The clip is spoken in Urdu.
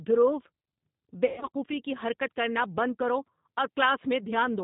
دھرو، بے وقوفی کی حرکت کرنا بند کرو اور کلاس میں دھیان دو!